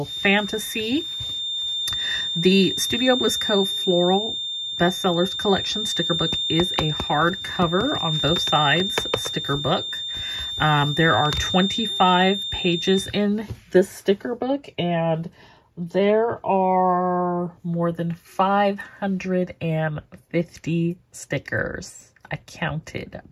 Fantasy. The Studio Bliss Co. Floral Bestsellers Collection sticker book is a hard cover on both sides sticker book. Um, there are 25 pages in this sticker book and there are more than 550 stickers accounted